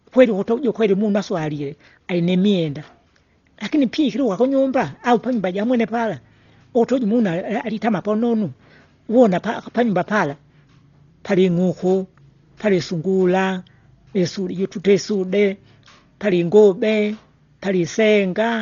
kweli ukuti uju kweli munu aswalie, alinimwenda, lakini pi- ikiluka kunyumba, au panyumba jamwene pala ukutu uju umuna ali- alitama pononu, uona paka panyumba pala pali ing'uku, pali isungura, isuli jutute isude, pali ingube, pali isenga,